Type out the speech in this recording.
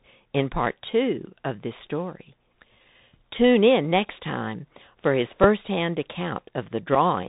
in part two of this story. Tune in next time for his first-hand account of the drawing